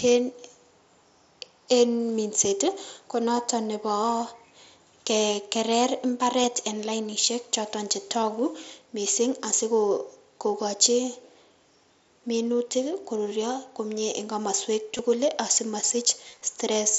eng minset ko noto nebo kekerer mbaret eng lainisiek choton chetaku missing asiko ko kochi minutik koruryo komie eng kamaswek tukul asimasich stress